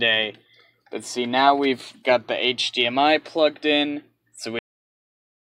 today. Let's see. Now we've got the HDMI plugged in, so we